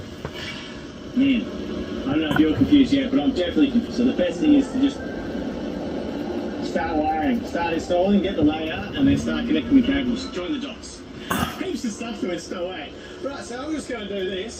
Man, I don't know if you're confused yet, but I'm definitely confusing So the best thing is to just start wiring, start installing, get the layout, and then start connecting the cables. Join the dots. Heaps of stuff to install, eh? Right, so I'm just going to do this.